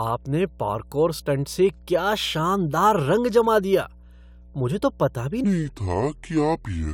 आपने parkour stunt से क्या शानदार रंग जमा दिया! मुझे तो पता भी नहीं था कि आप यह